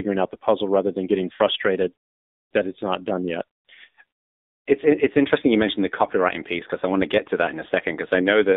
figuring out the puzzle rather than getting frustrated that it's not done yet. It's it's interesting you mentioned the copywriting piece because I want to get to that in a second because I know that